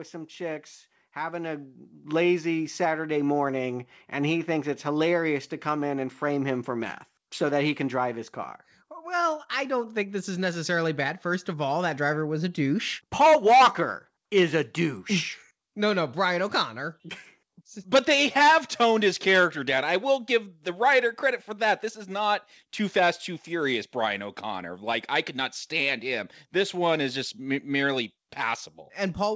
with some chicks, having a lazy Saturday morning, and he thinks it's hilarious to come in and frame him for meth so that he can drive his car. Well, I don't think this is necessarily bad. First of all, that driver was a douche. Paul Walker is a douche. no, no, Brian O'Connor. but they have toned his character down. I will give the writer credit for that. This is not too fast, too furious, Brian O'Connor. Like I could not stand him. This one is just m- merely passable. And Paul